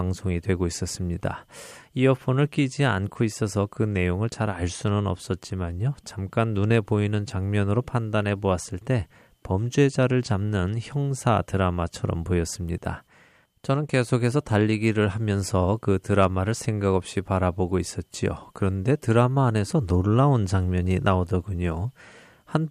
방송이 되고 있었습니다. 이어폰을 끼지 않고 있어서 그 내용을 잘 알 수는 없었지만요. 잠깐 눈에 보이는 장면으로 판단해 보았을 때 범죄자를 잡는 형사 드라마처럼 보였습니다. 저는 계속해서 달리기를 하면서 그 드라마를 생각 없이 바라보고 있었지요. 그런데 드라마 안에서 놀라운 장면이 나오더군요. 한